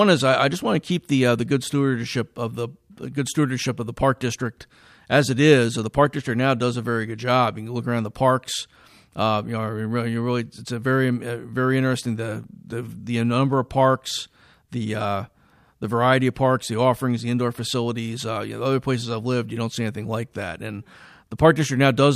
is I, I just want to keep the uh, the good stewardship of the, the, good stewardship of the park district as it is. So the park district now does a very good job. You can look around the parks. Uh, you know, you really, it's a very uh, very interesting the the, the number of parks, the uh, the variety of parks, the offerings, the indoor facilities. Uh, you know, the other places I've lived, you don't see anything like that, and the Park District now does